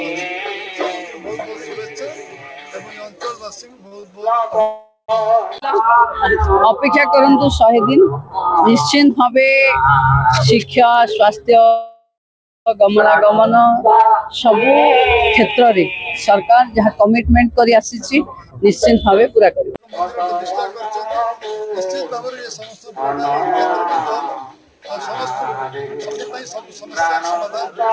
এবং অঞ্চল অপেক্ষা করন্তু শহে দিন নিশ্চিন্ত ভাবে শিক্ষা স্বাস্থ্য গমনাগমন সবু ক্ষেত্রে সরকার যা কমিটমেন্ট করে আসিছি নিশ্চিন্ত ভাবে পুরা করি সমস্ত সমস্যা সমাধান